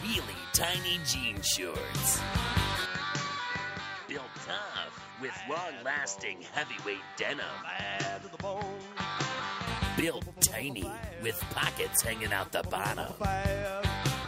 really tiny jean shorts. Built tough with long-lasting heavyweight denim. Built tiny with pockets hanging out the bottom